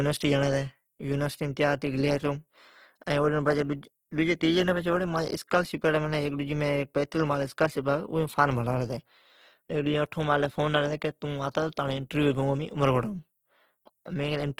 یونیسٹی جاڑین ھتی، ائین ساکڑی بڑی یونیسٹی گلی۔ ائین ڈجی ڈن مین کو یونیسٹی جی اشکالر"بیت المال"پ بھرالی ھتی۔ اٹھوم فون آلی کہ تون آتا امرکوٹ۔